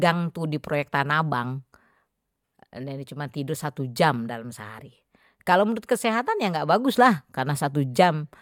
dagang tuh di proyek tanah abang cuma tidur satu jam dalam sehari kalau menurut kesehatan ya nggak bagus lah karena satu jam